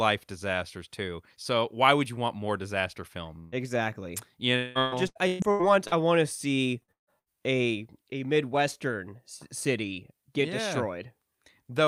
life disasters too. So why would you want more disaster films? Exactly. You know, just I for once I want to see a a midwestern c- city get yeah. destroyed. Though